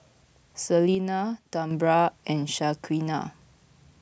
Salina Tambra and Shaquana